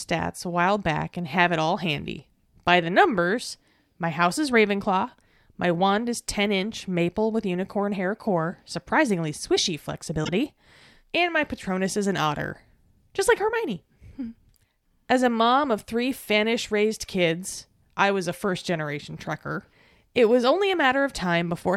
stats a while back and have it all handy. By the numbers, my house is Ravenclaw, my wand is 10 inch maple with unicorn hair core, surprisingly swishy flexibility, and my Patronus is an otter, just like Hermione. As a mom of three fanish raised kids, I was a first generation trekker. It was only a matter of time before